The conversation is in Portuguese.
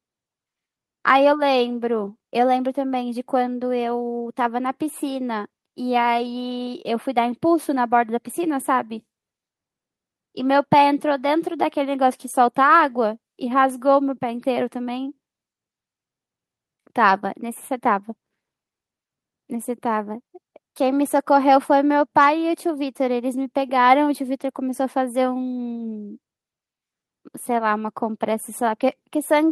Aí eu lembro, eu lembro também de quando eu tava na piscina, e aí eu fui dar impulso na borda da piscina, sabe? E meu pé entrou dentro daquele negócio que solta água, e rasgou meu pé inteiro também. Tava, nesse você tava. Nesse você tava. Quem me socorreu foi meu pai e o tio Vitor. Eles me pegaram, o tio Vitor começou a fazer um, sei lá, uma compressa, sei lá, que, que